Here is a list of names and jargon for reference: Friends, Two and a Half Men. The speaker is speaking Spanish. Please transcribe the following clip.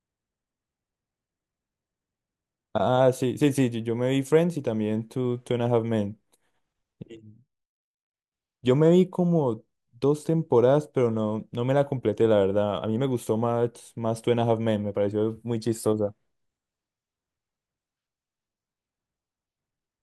Ah, sí, sí, sí, yo yo me vi Friends y también Two, Two and a Half Men. Yo me vi como dos temporadas, pero no, no me la completé, la verdad. A mí me gustó más, más Two and a Half Men, me pareció muy chistosa.